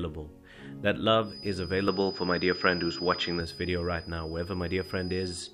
available. That love is available for my dear friend who's watching this video right now, wherever my dear friend is.